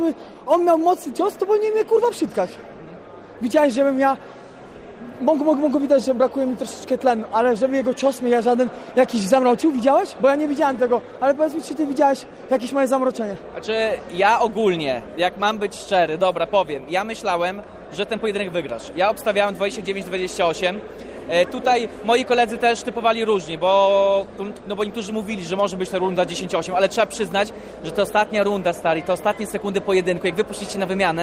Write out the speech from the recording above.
on miał mocny cios, to powinien mnie kurwa przytkać. Widziałeś, żebym ja Mogę, mogę, mogę widać, że brakuje mi troszeczkę tlenu, ale żeby jego cios mnie ja żaden jakiś zamrocił. widziałeś? Bo ja nie widziałem tego, ale powiedz mi, czy ty widziałeś jakieś moje zamroczenie? Znaczy, ja ogólnie, jak mam być szczery, dobra, powiem, ja myślałem, że ten pojedynek wygrasz. Ja obstawiałem 29-28, E, tutaj moi koledzy też typowali różnie, bo, no bo niektórzy mówili, że może być to runda 10-8, ale trzeba przyznać, że to ostatnia runda, stary, to ostatnie sekundy pojedynku, jak wy poszliście na wymianę,